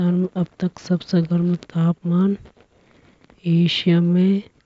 में अब तक सबसे गरम तापमान एशिया में